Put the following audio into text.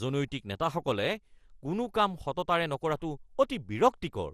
ৰাজনৈতিক নেতাসকলে কোনো কাম সততাৰে নকৰাটো অতি বিৰক্তিকৰ